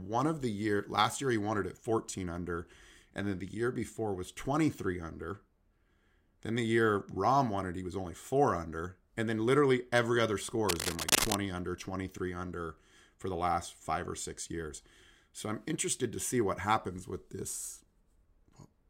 one of the year last year he won it at 14 under, and then the year before was 23 under. Then the year Rahm won it, he was only four under, and then literally every other score has been like 20 under, 23 under for the last five or six years. So I'm interested to see what happens with this